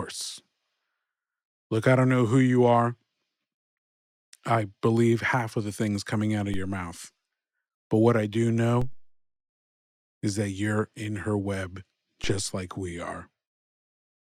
course. Look, I don't know who you are. I believe half of the things coming out of your mouth. But what I do know is that you're in her web just like we are.